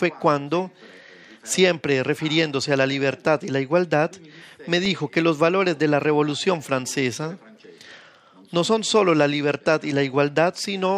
fue cuando, siempre refiriéndose a la libertad y la igualdad, me dijo que los valores de la Revolución Francesa no son solo la libertad y la igualdad, sino